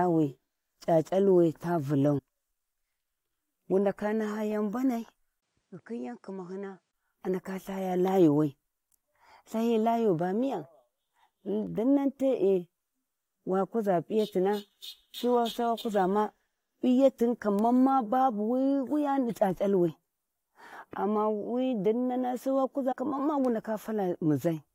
wi ca’c’alu ta Vulau, wu ndaka naha yau mbanai ghikhin yau khinahua bu ndaka lthayu layuwi, lthayakhi layu ba miya dinnan tee wa kuʒa p’iyatina ti wanko kuzama kaman ma babu wi waya ni chi c'ac'acwi amma wi dinnan sai wa kuʒa ma kama wu ndaka tala muzai